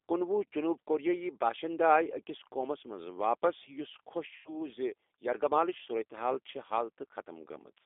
کُنۄُہ جنوٗبی کوریٲئی باشنٛدٕ آیہِ أکِس قومَس منٛز واپس یُس خۄش زِ یَرغِمالٕچ صورتحال چھِ حل تہٕ ختٕم گٔمٕژ۔